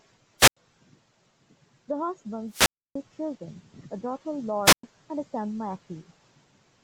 The Husbands two children, a daughter Laura and a son Matthew.